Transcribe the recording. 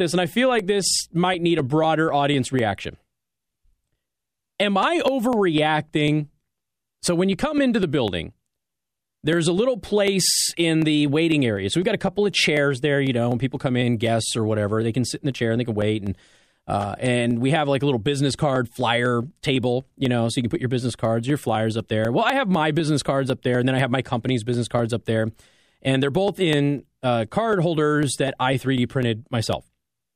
this, and I feel like this might need a broader audience reaction. Am I overreacting? So, when you come into the building, there's a little place in the waiting area. So, we've got a couple of chairs there, you know, when people come in, guests or whatever, they can sit in the chair and they can wait. And, uh, and we have like a little business card flyer table, you know, so you can put your business cards, your flyers up there. Well, I have my business cards up there, and then I have my company's business cards up there. And they're both in uh, card holders that I 3D printed myself.